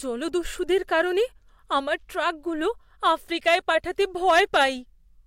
জলদস্যুদের কারণে আমার ট্রাকগুলো আফ্রিকায় পাঠাতে ভয় পাই।